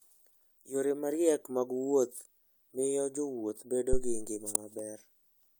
Yore mariek mag wuoth miyo jowuoth bedo gi ngima maber.